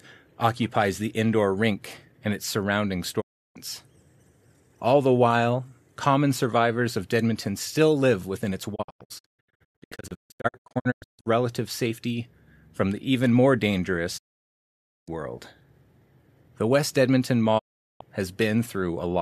occupies the indoor rink and its surrounding storefronts. All the while, common survivors of Edmonton still live within its walls because of its dark corners of relative safety from the even more dangerous world. The West Edmonton Mall has been through a